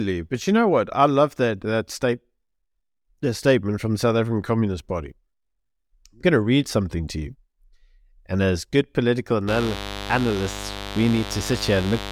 But you know what? I love that that state the statement from the South African Communist Party. I'm going to read something to you. And as good political anal- analysts, we need to sit here and look